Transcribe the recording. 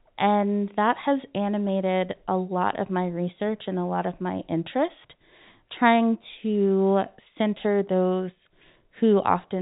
And that has animated a lot of my research and a lot of my interest, trying to center those who often